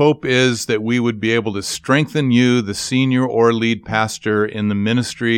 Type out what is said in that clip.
hope is that we would be able to strengthen you, the senior or lead pastor, in the ministry